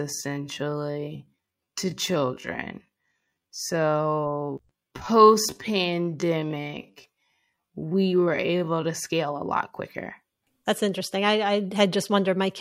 essentially, to children. So post pandemic, we were able to scale a lot quicker. That's interesting. I, I, had just wondered, my